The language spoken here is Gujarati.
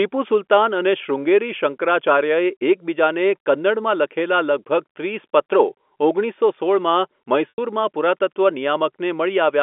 ટીપુ સુલતાન અને શૃંગેરી શંકરાચાર્યએ એકબીજાને કન્નડમાં લખેલા લગભગ ત્રીસ પત્રો ઓગણીસસો સોળમાં મૈસુરમાં પુરાતત્વ નિયામકને મળી આવ્યા